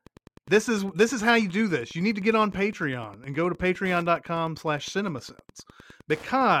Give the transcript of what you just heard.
This is this is how you do this. You need to get on Patreon and go to patreon.com slash cinemasins because